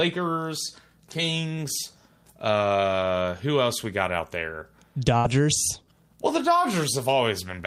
Lakers, Kings. Uh, who else we got out there? Dodgers. Well, the Dodgers have always been